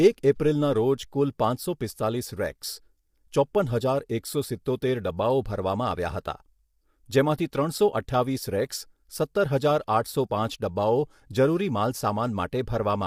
એક એપ્રિલના રોજ કુલ પાંચસો પિસ્તાલીસ રેક્સ, ચોપ્પન હજાર એકસો સિત્તોતેર ડબ્બાઓ ભરવામાં આવ્યા હતા. જેમાંથી ત્રણસો અઠ્ઠાવીસ રેક્સ, સત્તર હજાર આઠસો પાંચ ડબ્બાઓ જરૂરી માલસામાન માટે ભરવામાં